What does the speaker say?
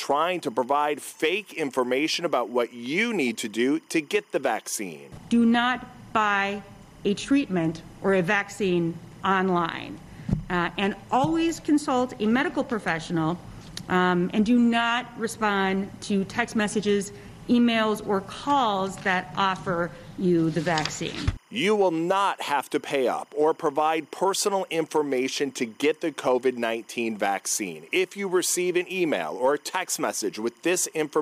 trying to provide fake information about what you need to do to get the vaccine. Do not buy a treatment or a vaccine online. Uh, and always consult a medical professional um, and do not respond to text messages emails, or calls that offer you the vaccine. You will not have to pay up or provide personal information to get the COVID 19 vaccine. If you receive an email or a text message with this